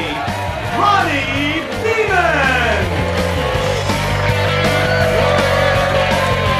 Ronnie Beeman!